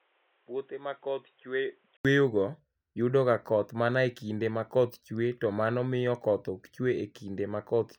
Puothe ma koth chueyogo, yudoga koth mana e kinde ma koth chue, to mano miyo koth ok chue e kinde ma koth